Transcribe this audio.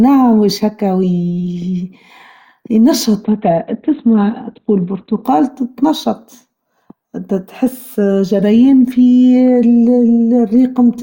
ينعوش هاكا و ينشط هاكا تسمع تقول برتقال تتنشط تتحس جريان في اااا الريق